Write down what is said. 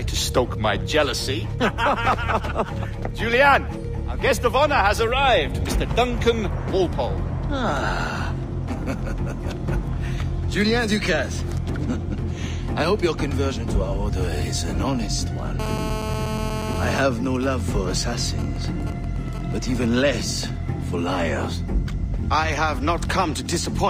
to stoke my jealousy. Julien, our guest of honor has arrived, Mr. Duncan Walpole. Ah. Ducasse. I hope your conversion to our order is an honest one. I have no love for assassins, but even less for liars. I have not come to disappoint.